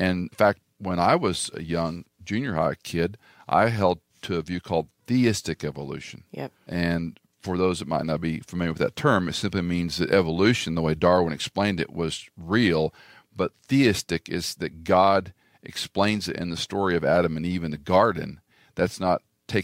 And in fact, when I was a young junior high kid, I held to a view called theistic evolution. Yep. And for those that might not be familiar with that term, it simply means that evolution, the way Darwin explained it, was real, but theistic is that God explains it in the story of Adam and Eve in the garden. That's not